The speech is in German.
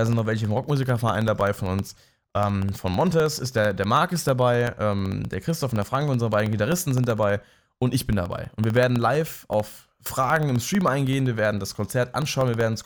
sind noch welche vom Rockmusikerverein dabei von uns. Ähm, von Montes ist der, der Marc ist dabei, ähm, der Christoph und der Frank, unsere beiden Gitarristen sind dabei und ich bin dabei. Und wir werden live auf Fragen im Stream eingehen, wir werden das Konzert anschauen, wir werden es